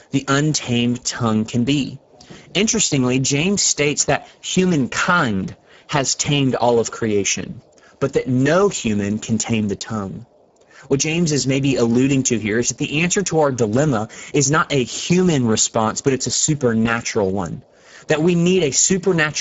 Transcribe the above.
the untamed tongue can be. Interestingly, James states that humankind has tamed all of creation, but that no human can tame the tongue. What James is maybe alluding to here is that the answer to our dilemma is not a human response, but it's a supernatural one. That we need a supernatural